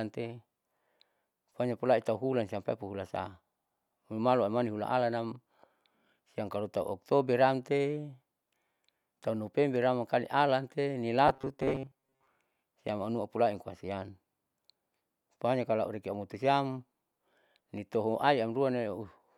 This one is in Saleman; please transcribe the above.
alante pohanya pulai tauhulan siam paipuhulasa huimalu amanni hula alannam siam karota oktoberamte taunovember amalante nilatute siam aunuma polai koasian. pohanya aureki aumotusiam nitohuai uruamne